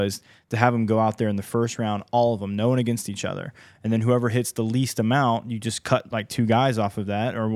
was to have them go out there in the first round, all of them, no one against each other. And then whoever hits the least amount, you just cut like two guys off of that or